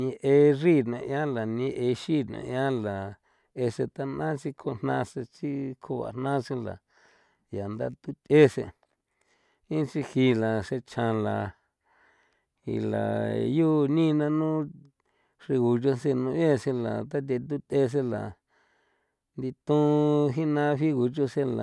ni exri neꞌia la ni'e xi neꞌia la ese tana sikon jna sen sikon a jna sen la ya ndatu th'ese intsiji la sen chjan la i la yu ni nanu xrigo chu sen meꞌe sen la thi tate tuth'ese la ndithun ji na jigu chu sen